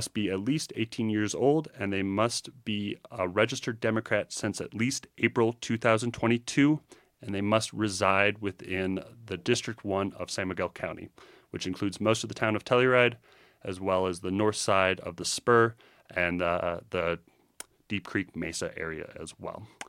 be at least 18 years old, and they must be a registered Democrat since at least April 2022, and they must reside within the District 1 of San Miguel County, which includes most of the town of Telluride, as well as the north side of the spur and uh, the Deep Creek Mesa area as well.